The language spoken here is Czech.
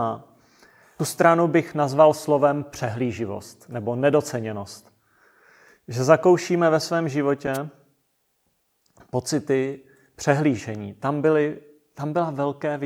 Tu stranu bych nazval slovem přehlíživost nebo nedoceněnost. Že zakoušíme ve svém životě pocity přehlížení. Tam byly tam byla velké